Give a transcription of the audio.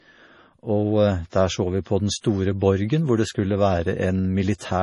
Og der så vi på den store borgen hvor det skulle være en